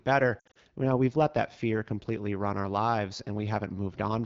better. You know, we've let that fear completely run our lives and we haven't moved on